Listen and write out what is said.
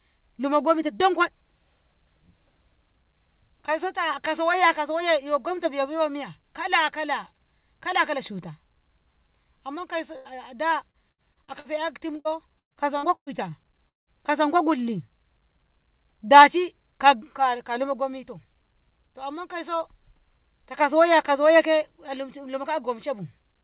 luma gomito donko'd kauso taa akas wayye akas wayye yo gomta biyabu yo Miya kala- kala- kala- kala cuta Amma kauso ahh daa akas 'ya Tim 'do kasanko kuita kasanko gulli dashi ka luma gomito to Amma kauso takas wayye kas wayye kee ehh luma ke a gomshe bu.